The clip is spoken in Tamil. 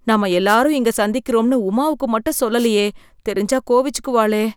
நாம எல்லாரும் இங்க சந்திக்கறோம்னு உமாவுக்கு மட்டும் சொல்லலயே... தெரிஞ்சா கோவிச்சுக்குவாளே...